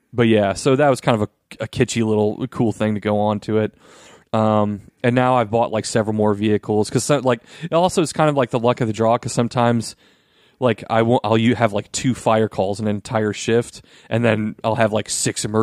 but yeah, so that was kind of a, a kitschy little cool thing to go on to it. Um, and now I've bought like several more vehicles because like it also is kind of like the luck of the draw because sometimes like I won't I'll you have like two fire calls an entire shift and then I'll have like six